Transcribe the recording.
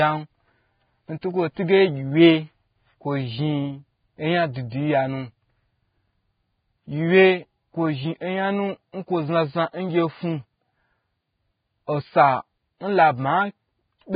dan ntukwo ta nge gyiwye kwo zhi oyan duduyi ya nu gyiuye ko zhi oyan ko zna zna ngye ofun